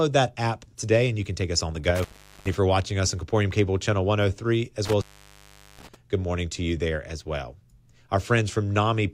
that app today and you can take us on the go. you're watching us on Comporium Cable Channel 103, as good morning to you there as well. Our friends from NAMI